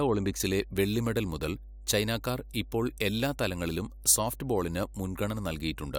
ഒളിമ്പിക്സിലെ വെള്ളി മെഡൽ മുതൽ, ചൈനക്കാർ ഇപ്പോൾ എല്ലാ തലങ്ങളിലും സോഫ്റ്റ്ബോളിന് മുൻഗണന നൽകിയിട്ടുണ്ട്.